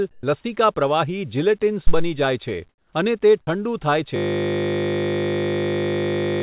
લસિકા પ્રવાહી જિલેટીનસ બની જાય છે અને તે ઠંડુ થાય છે,